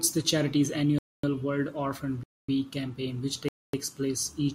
the charity's annual World Orphan Week campaign, which takes place each